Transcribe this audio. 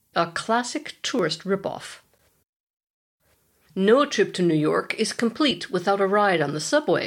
A classic tourist ripoff. No trip to New York is complete without a ride on the subway.